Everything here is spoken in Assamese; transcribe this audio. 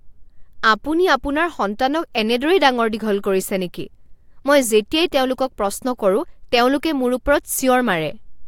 আপুনি আপোনাৰ সন্তানক এনেদৰেই ডাঙৰ দীঘল কৰিছে নেকি? মই যেতিয়াই তেওঁলোকক প্ৰশ্ন কৰো তেওঁলোকে মোৰ ওপৰত চিঞৰ মাৰে।